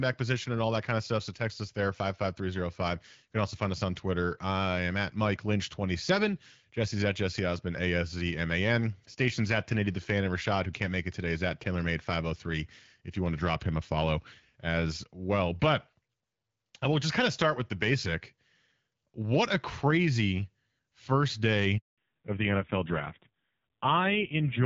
back position, and all that kind of stuff. So text us there five five three zero five. You can also find us on Twitter. I am at Mike Lynch twenty seven. Jesse's at Jesse Aszman A S Z M A N. Station's at ten eighty the fan and Rashad who can't make it today is at TaylorMade five zero oh three. If you want to drop him a follow as well, but I will just kind of start with the basic. What a crazy first day of the NFL draft. I